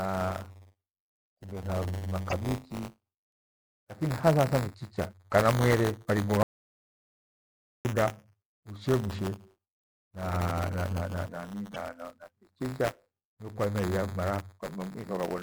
na makabichi lakini hatha hatha michicha kana mwere marinjogha igharunda uchemshe na na na mchicha mitho ghabhona